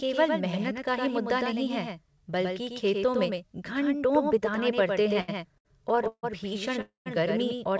केवल मेहनत का ही मुद्दा नहीं है, बल्कि खेतों में घंटों बिताने पड़ते हैं और भीषण गर्मी और